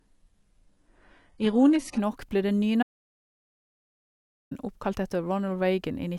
Ironisk nok ble den nye oppkalt etter Ronald Reagan i